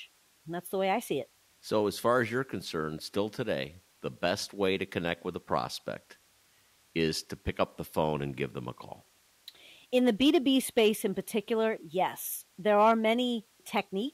And that's the way I see it. So, as far as you're concerned, still today, the best way to connect with a prospect is to pick up the phone and give them a call. In the B2B space in particular, yes, there are many techniques